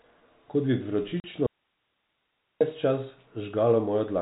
Kot bi vročično ves čas žgalo mojo